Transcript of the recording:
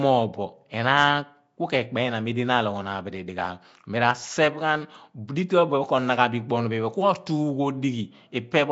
umoogh bo enaan ku kepe ina mem lo̱ na alogho naan bidi dighaagh mira seph ghan dita pho abuphe ko na ghan bo ikponu phi phen pho kuotuugh odighi ipe